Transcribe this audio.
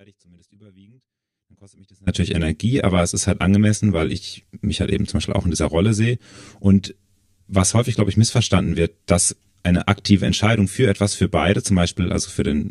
natürlich Energie, aber es ist halt angemessen, weil ich mich halt eben zum Beispiel auch in dieser Rolle sehe. Und was häufig, glaube ich, missverstanden wird, dass eine aktive Entscheidung für etwas für beide, zum Beispiel also für den,